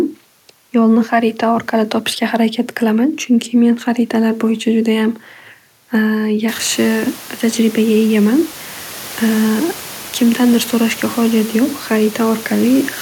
yo'ni harita orqali topishga harakat qilaman. Chunki men haritalar bo'yicha judayam yaxshi tajribaga egaman. Kimdandir so'rashga hojat yo'q chunki